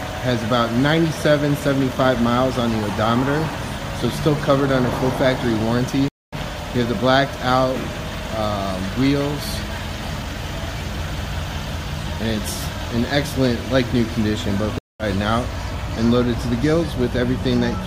has about 97, 75 miles on the odometer, so still covered under full factory warranty. You have the blacked out uh, wheels, and it's in excellent, like new condition, both and out, and loaded to the gills with everything that